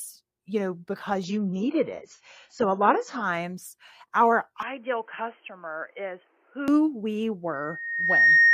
it's you know, because you needed it. So a lot of times our ideal customer is who we were when.